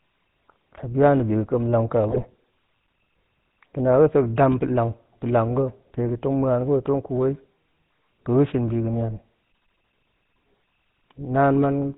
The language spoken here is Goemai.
ya ndibi ga̱ƙem lang ƙaga̱, ga̱na ga̱sek dam pa̱lang-pa̱lang ga̱ pe ga̱tong ma̱an ga̱ muop tong kut wei ga̱ ga̱shin bi ga̱nian, naan man